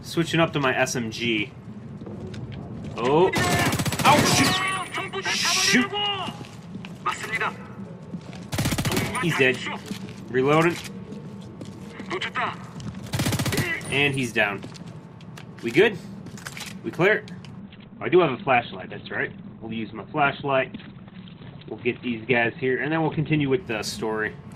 Switching up to my SMG. Oh. Ow, shoot! Shoot! He's dead. Reloading. And he's down. We good? We clear? I do have a flashlight, that's right. We'll use my flashlight. We'll get these guys here, and then we'll continue with the story.